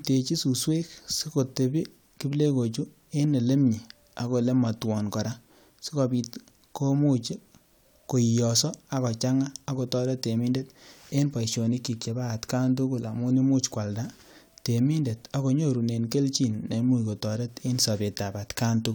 susweek sikotebii kiplekochuu en elemiee ak elemotwon kora sikobiit komuch koiyoso ak kochanga ak kotoret temindet en boishonikyik chebo atkan tukul amun imuuch kwalda temindet akonyorunen kelchin neimuch kotoret en sobetab atkan